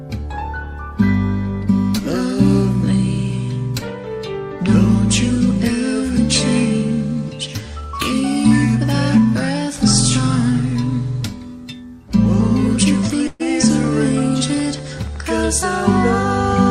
Love me Don't you ever change Keep that breathless charm Won't you please arrange it Cause I love.